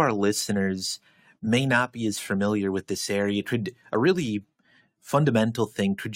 our listeners may not be as familiar with this area. Could a really fundamental thing, could